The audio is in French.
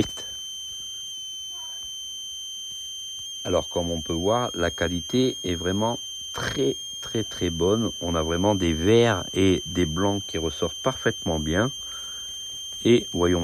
Alors comme on peut voir, la qualité est vraiment très très très bonne. On a vraiment des verts et des blancs qui ressortent parfaitement bien. Et voyons